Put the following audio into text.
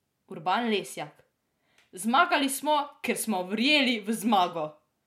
Urban Lesjak: "Zmagali smo, ker smo verjeli v zmago.